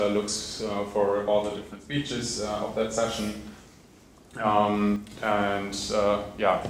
uh, looks uh, for all the different speeches uh, of that session, um, and uh, yeah,